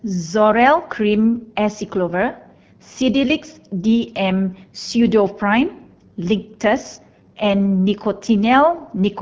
Zoral Cream Acyclovir Sedilix D M Pseudoephrine Linctus and Nicotinell